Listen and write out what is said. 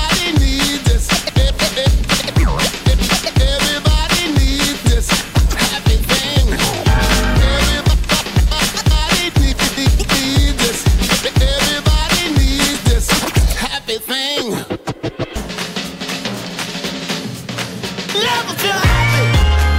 happy thing. Never feel happy.